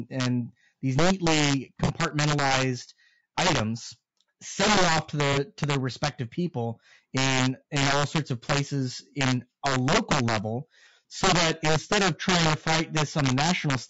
and these neatly compartmentalized items send them off to the to their respective people in in all sorts of places in a local level so that instead of trying to fight this on the national